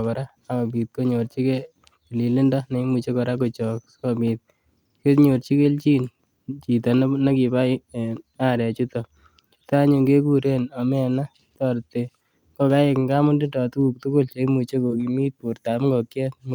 kora ak kobit konyorchike tililindo neimuche kora kochok sikobit konyorchi kelchin chito nekibai arechuton, chuto anyun kekuren omena toreti ngokaik amun tindo tukuk tukul cheimuche komuche kokimiit boortab ing'okiet,